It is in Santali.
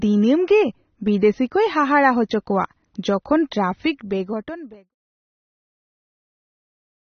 ᱫᱤᱱᱟᱢᱜᱮ ᱵᱤᱫᱮᱥᱤ ᱠᱚᱭ ᱦᱟᱦᱟᱲᱟᱜ ᱦᱚᱪᱚ ᱠᱚᱣᱟ ᱡᱚᱠᱷᱚᱱ ᱴᱨᱟᱯᱷᱤᱠ ᱵᱮᱼᱜᱷᱚᱴᱚᱱ ᱵᱮᱜᱚᱨ ᱜᱮ ᱦᱤᱨᱤᱡ ᱯᱟᱹᱥᱤᱨ ᱥᱟᱹᱦᱤᱡ